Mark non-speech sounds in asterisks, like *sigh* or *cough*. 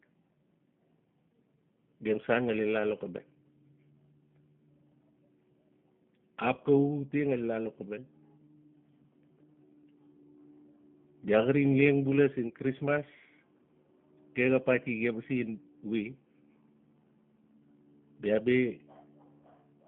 gem san ngali la lokobel. *noise* axapxa xuxute ngali la lokobel *noise* bia xarin leng bula siin christmas *noise* ge xap ati gem ba sen we? *noise* bia bi *noise*